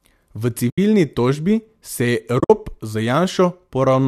V civilni tožbi se je Rop z Janšo poravnal.